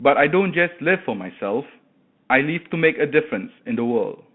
but I don't just live for myself I live to make a difference in the world